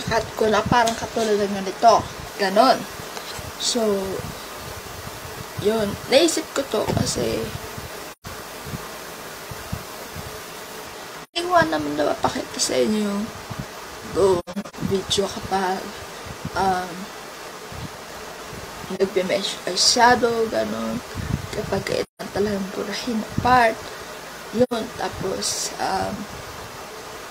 kinakat ko na parang katulad ng ganito. Ganon. So, yun. Naisip ko to kasi ko naman napapakita sa inyo yung buong video kapag um, nagbe-mesh eyeshadow, ganun kapag kailangan talagang burahin apart. Yun, tapos, um,